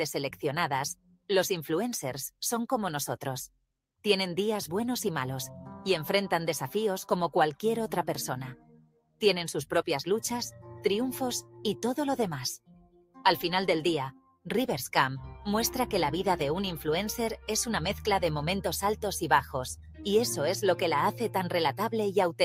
seleccionadas, los influencers son como nosotros, tienen días buenos y malos, y enfrentan desafíos como cualquier otra persona. Tienen sus propias luchas, triunfos y todo lo demás. Al final del día, Rivers Camp muestra que la vida de un influencer es una mezcla de momentos altos y bajos, y eso es lo que la hace tan relatable y